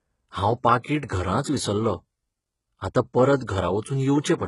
हांव पाकीट घरांच विसरलों. आतां परत घरा वचून येवचें